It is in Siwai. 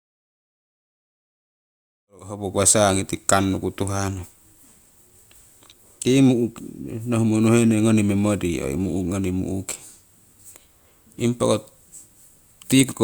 tiki heko howoko sangi tiki kannuku tuhahnoki. Tii nohumo nuhene ngoni memory ngoni mu'king impako tii